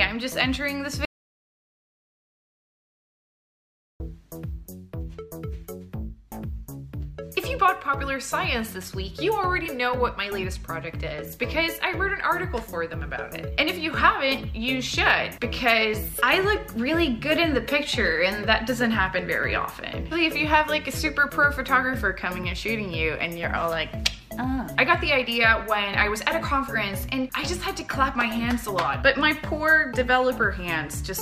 I'm just entering this video about popular science this week, you already know what my latest project is because I wrote an article for them about it. And if you haven't, you should because I look really good in the picture and that doesn't happen very often. Really, if you have like a super pro photographer coming and shooting you and you're all like, Oh. I got the idea when I was at a conference and I just had to clap my hands a lot, but my poor developer hands just